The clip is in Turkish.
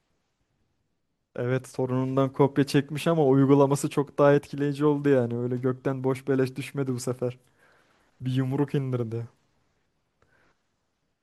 Evet sorunundan kopya çekmiş ama uygulaması çok daha etkileyici oldu yani. Öyle gökten boş beleş düşmedi bu sefer. Bir yumruk indirdi.